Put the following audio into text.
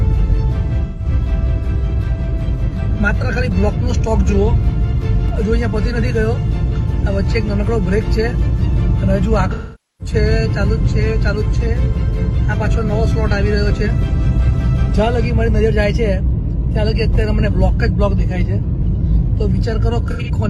માત્ર ખાલી બ્લોકનો સ્ટોક જુઓ હજુ અહીંયા પતી નથી ગયો આ વચ્ચે એક નાનકડો બ્રેક છે અને હજુ આગળ છે ચાલુ જ છે ચાલુ જ છે આ પાછો નવો સ્લોટ આવી રહ્યો છે જ્યાં લગી મારી નજર જાય છે ત્યાં લગી અત્યારે મને બ્લોક જ બ્લોક દેખાય છે તો વિચાર કરો કઈ